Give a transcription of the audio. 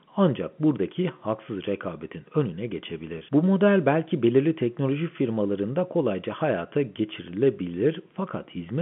ancak buradaki haksız rekabetin önüne geçebilir. Bu model belki belirli teknoloji firmalarında kolayca hayata geçirilebilir fakat hizmet